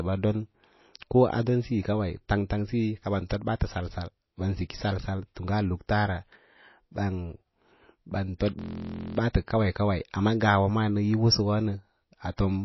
ko don síyo kawâ tang tang siyi ka baɗ toɗ ɓaatə salsal ən siki sal sal tungga luktars ɓan too ɓaatə kawai kawai amma ngawa maa yi wosəwe atom